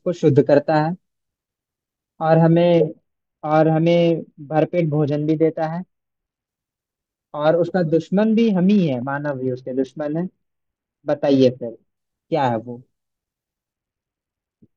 उसको शुद्ध करता है और हमें और हमें भरपेट भोजन भी देता है और उसका दुश्मन भी हम ही है मानव ही उसके दुश्मन है बताइए फिर क्या है वो